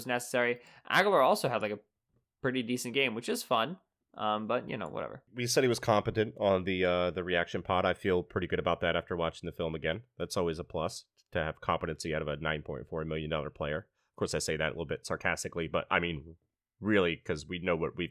necessary. Agholor also had like a pretty decent game, which is fun. Um, but you know, whatever. We said he was competent on the uh, the reaction pod. I feel pretty good about that after watching the film again. That's always a plus to have competency out of a nine point four million dollar player. Of course, I say that a little bit sarcastically, but I mean, really, because we know what we've